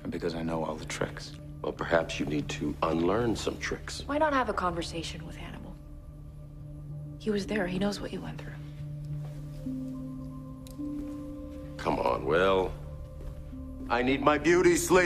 And because I know all the tricks. Well, perhaps you need to unlearn some tricks. Why not have a conversation with Hannibal? He was there. He knows what you went through. Come on, Will. I need my beauty